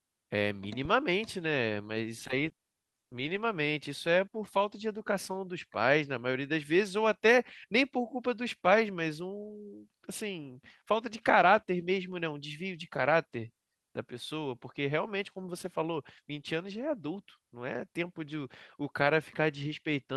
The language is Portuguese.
é minimamente, né? Mas isso aí Minimamente, isso é por falta de educação dos pais, na maioria das vezes, ou até nem por culpa dos pais, mas um, assim, falta de caráter mesmo, né? Um desvio de caráter da pessoa, porque realmente, como você falou, 20 anos já é adulto, não é tempo de o o cara ficar desrespeitando